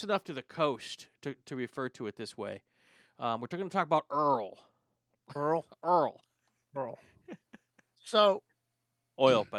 enough to the coast to, to refer to it this way. Um, we're going to talk about Earl. Earl. Earl. Earl. so, oil. By